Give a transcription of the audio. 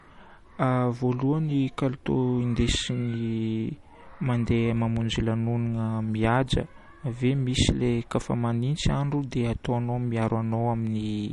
Voalohany palotô indesigna mamonjy lanonana mihaja. Ave misy le kafa manintsy ny andro dia ataonao miaro anao amin'ny